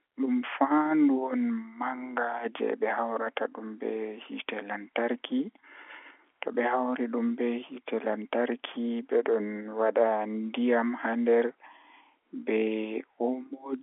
nguuɗe ngal ko njamaaji rewɓe ngal ngal. Máyusinii ngal rewɓe sabu rewɓe fiyaangu e